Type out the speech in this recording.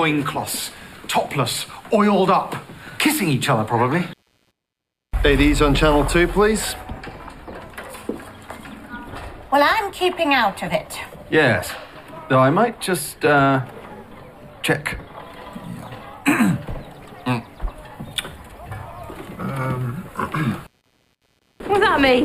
loincloths, topless, oiled up, kissing each other, probably. Ladies on Channel 2, please. Well, I'm keeping out of it. Yes. Though I might just, uh, check. Mm. um. what does that mean?